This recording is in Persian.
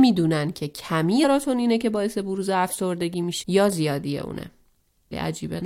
نمیدونن که کمی سراتونینه که باعث بروز افسردگی میشه یا زیادی اونه عجیبه